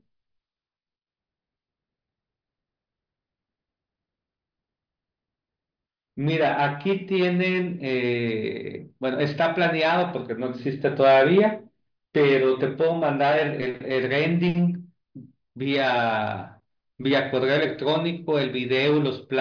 Mira, aquí tienen, eh, bueno, está planeado porque no existe todavía, pero te puedo mandar el, el, el rendering vía, vía correo electrónico, el video, los